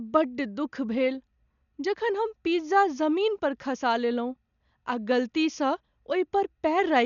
बड्ड दुख भेल जखन हम पिज्जा जमीन पर खसा लेलहुँ आ गलती सँ ओहि पर पैर राखि